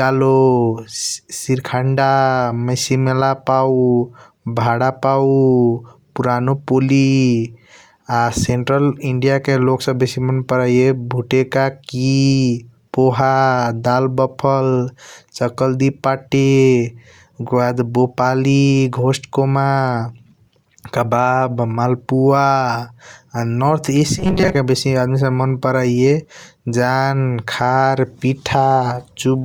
गालू सिरखंड मसमेल पौ बाद पौ पुरानो पोली आ सेंट्रल इंडिया के लोग सब बेसी मन पारैया । भूते का के पोहा दल बफल चालक दी पाथी गोयड़ भोपाली गोस्ट कॉम कबब मलपुव आ नॉर्थीस्ट इंडिया के आदमी सब बेसी मन पारैया । जन कहर पीठ चुबउ